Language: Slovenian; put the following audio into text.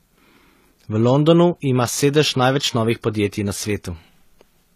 V Londonu ima sedež največ novih podjetij na svetu.